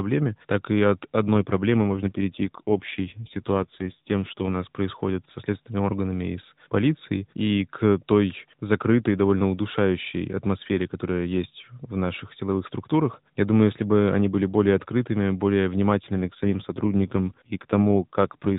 проблеме, так и от одной проблемы можно перейти к общей ситуации с тем, что у нас происходит со следственными органами и с полицией, и к той закрытой, довольно удушающей атмосфере, которая есть в наших силовых структурах. Я думаю, если бы они были более открытыми, более внимательными к самим сотрудникам, сотрудникам и к тому, как